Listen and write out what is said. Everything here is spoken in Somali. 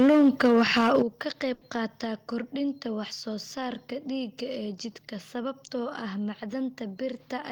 Kalluunku waxa uu ka qaybqaataa kordhinta wax soo saarka dhiigga ee jidhka sababtoo ah macdanta birta